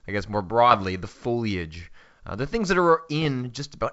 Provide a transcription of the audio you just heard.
I guess more broadly, the foliage. Uh, the things that are in just about